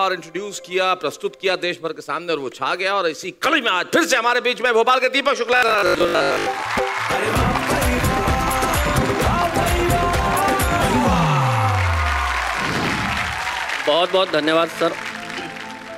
बार introduce किया प्रस्तुत किया देश भर के सामने और वो छा गया और इसी कड़ी में आज फिर से हमारे बीच में भोपाल के दीपक शुक्ला जनार्दन जोरदार ताली बहुत बहुत धन्यवाद सर